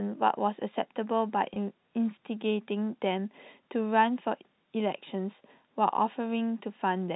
what was acceptable by in instigating them to run for elections while offering to fund